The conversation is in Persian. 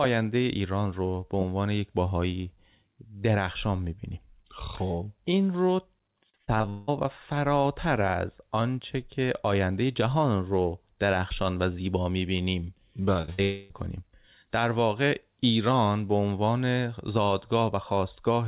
آینده ایران رو به عنوان یک باهایی درخشان میبینیم خب این رو سوا و فراتر از آنچه که آینده جهان رو درخشان و زیبا میبینیم بله. ذکر میکنیم در واقع ایران به عنوان زادگاه و خواستگاه